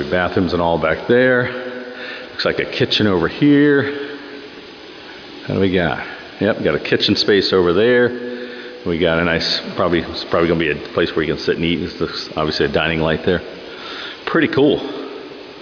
bathrooms and all back there. Looks like a kitchen over here. What do we got? Yep, got a kitchen space over there. We got a nice, probably, it's probably gonna be a place where you can sit and eat. There's obviously a dining light there. Pretty cool.